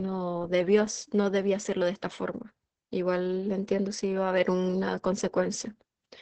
no debió, s- no debía hacerlo de esta forma. Igual entiendo si iba a haber una consecuencia.